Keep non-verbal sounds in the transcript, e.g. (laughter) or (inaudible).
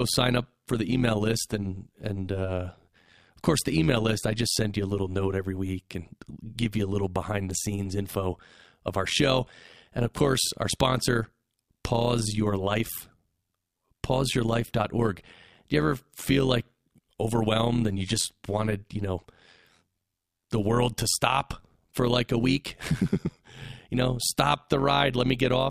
sign up for the email list, and and uh, of course the email list. I just send you a little note every week and give you a little behind the scenes info of our show, and of course our sponsor Pause Your Life, pauseyourlife.org. Do you ever feel like overwhelmed and you just wanted, you know, the world to stop for like a week? (laughs) you know, stop the ride, let me get off.